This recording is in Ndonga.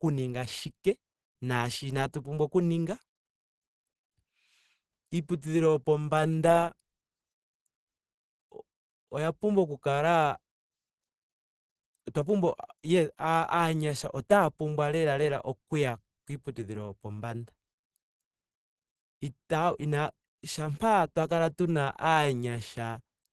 ninga shike nasshi iinatu pumbwa oku ninga. Iiputudhilo yopombanda oya pumbwa oku kala otwa pumbwa oku- ye- aanyasha otaa pumbwa lela lela okuya kiiputudhilo yopombanda. Itaya vulu inaya shampa ashike twa kala tuna aanyasha